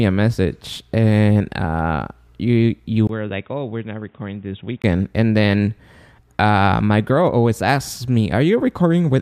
a message, and uh, you you were like, "Oh, we're not recording this weekend," and then. Uh, my girl always asks me, "Are you recording with